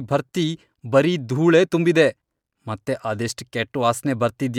ಭರ್ತಿ ಬರೀ ಧೂಳೇ ತುಂಬಿದೆ.. ಮತ್ತೆ ಅದೆಷ್ಟ್ ಕೆಟ್ಟ್ ವಾಸ್ನೆ